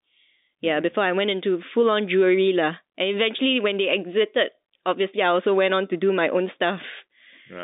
Yeah, mm before I went into full on jewelry lah. And eventually when they exited, obviously I also went on to do my own stuff.